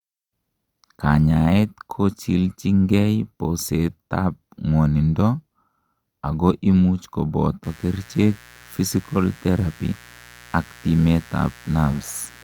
kanyaet kokilchingei boset ab ngwonindo, ako imuch koboto kerichek, physical therapy ak timet ab nerves